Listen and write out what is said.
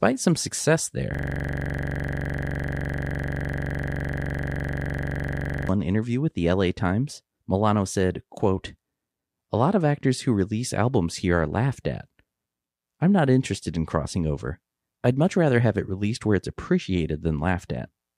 Despite some success there, interview with the LA Times, Milano said, quote, A lot of actors who release albums here are laughed at. I'm not interested in crossing over. I'd much rather have it released where it's appreciated than laughed at.